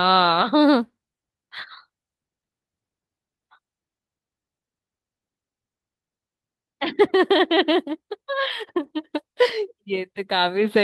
हाँ ये तो काफी